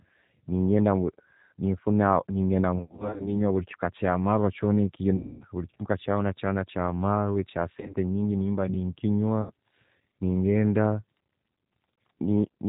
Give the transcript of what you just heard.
ningenda omubaara ninyowe buli kika ekya marwa kyona ekyasente nyingi nimba nenkinywa. Nengenda